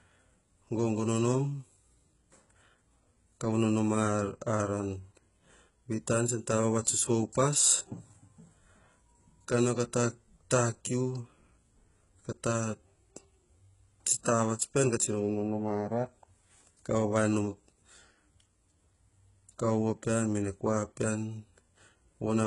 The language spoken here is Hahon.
gongono nom, ka vonvon nom a aran. Ven tane tsan ta vavatsuts vo upas ka na ka ta ku, ka tsi ta vats pean ka tsi vonvon nom aran, ka vava an nom e kauvo pean mene kua pean. Von a